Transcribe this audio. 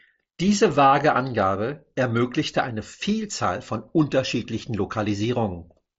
Diese vage Angabe ermöglichte eine Vielzahl von unterschiedlichen Lokalisierungen.